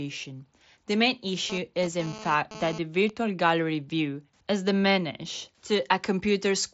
exhibition. The main issue is, in fact, that the virtual gallery view is diminished to a computer